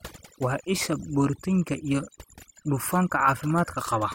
Waa isha borotiinka iyo dufanka caafimaadka qaba.